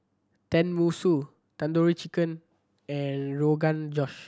Tenmusu Tandoori Chicken and Rogan Josh